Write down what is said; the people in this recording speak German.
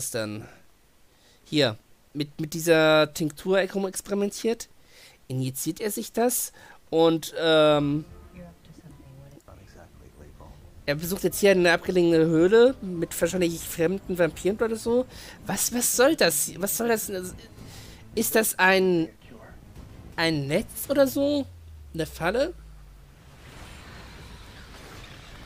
es denn? Hier, mit, mit dieser Tinktur experimentiert. Injiziert er sich das und, ähm, er besucht jetzt hier eine abgelegene Höhle mit wahrscheinlich fremden Vampiren oder so. Was, was soll das? Was soll das? Ist das ein ein Netz oder so? Eine Falle?